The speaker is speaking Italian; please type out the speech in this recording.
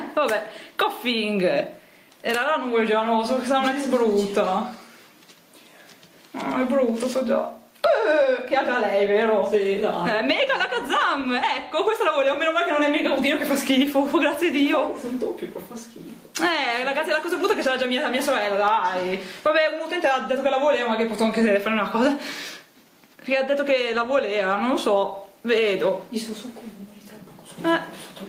vabbè. Coughing. E la Ranuel già, non so, che sarà una ex brutta. Ah, è brutto, so già. Eh, che ha già lei, vero? Sì, No. Eh, mega la Kazam! Ecco, questa la volevo, meno male che non è mega udino che fa schifo, grazie a Dio. Eh, ragazzi, la cosa brutta è che c'era già mia, mia sorella, dai. Vabbè, un utente ha detto che la voleva, ma che posso anche fare una cosa. Perché ha detto che la voleva, non lo so, vedo. Mi sono su comune, eh.